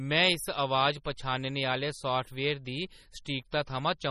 में इस अबाज पन्छानने आह्‌ले साफ्टवेयर दी सटीकता थमां